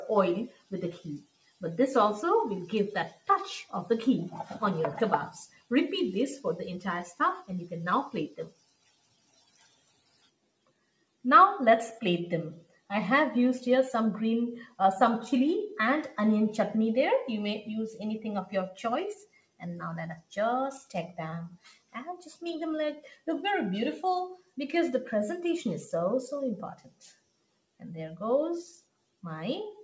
oil with the ghee. But this also will give that touch of the ghee on your kebabs. Repeat this for the entire stuff and you can now plate them. Now let's plate them. I have used here some green, uh, some chili and onion chutney there. You may use anything of your choice. And now let us just take them and just make them look, look very beautiful because the presentation is so, so important. And there goes my